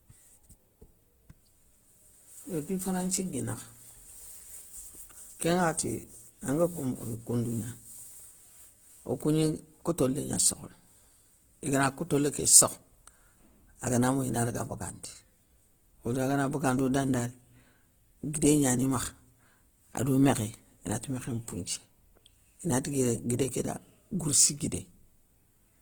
Yo différanthi ŋi nakha. Kén ŋakhati, an gari ko mokhobé koundou gnani, okou gni, kotolé gna sokhono, igana kotolé ké sokho, agana moyi, inadaga bagandi, odagana bagandi odanda ri, guidé gnani makha, ado mékhé inati mékhén mpounthié, ina tégué, guidé da gourssi guidé,